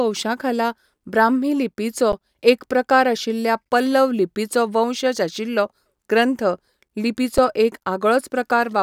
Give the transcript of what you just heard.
वंशाखाला ब्राह्मी लिपीचो एक प्रकार आशिल्ल्या पल्लव लिपीचो वंशज आशिल्लो ग्रंथ लिपीचो एक आगळोच प्रकार